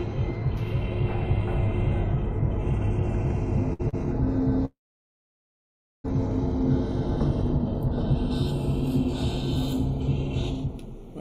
Where